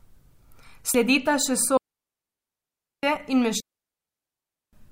Sledita še soba in